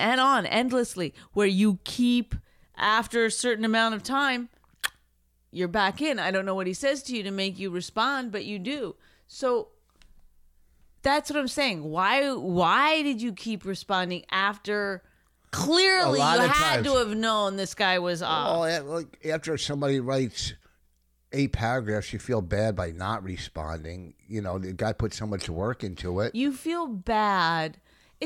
and on endlessly where you keep after a certain amount of time you're back in i don't know what he says to you to make you respond but you do so that's what I'm saying. Why why did you keep responding after clearly you had times. to have known this guy was off? Well, like after somebody writes eight paragraphs, you feel bad by not responding. You know, the guy put so much work into it. You feel bad.